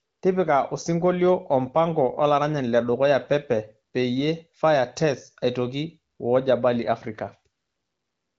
tipika osinkolio o mpango olaranyani le dukuya pepe peyie faya tess aitoki woo jabali afrika